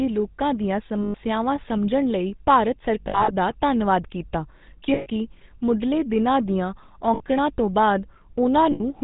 ਲੋਕਾਂ ਦੀਆਂ ਸਮੱਸਿਆਵਾਂ ਸਮਝਣ ਲਈ ਭਾਰਤ ਸਰਕਾਰ ਦਾ ਧੰਨਵਾਦ ਕੀਤਾ ਕਿਉਂਕਿ ਮੁਢਲੇ ਦਿਨਾਂ ਦੀਆਂ ਔਕੜਾਂ ਤੋਂ ਬਾਅਦ ਉਨ੍ਹਾਂ ਨੂੰ